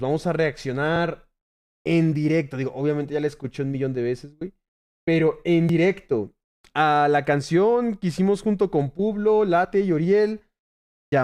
vamos a reaccionar en directo. Digo, obviamente ya la escuché un millón de veces, güey. Pero en directo a la canción que hicimos junto con Publo, Late y Oriel